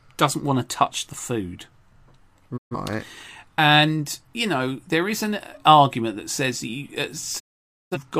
doesn't want to touch the food. Right. And you know there is an argument that says that you, at a certain you've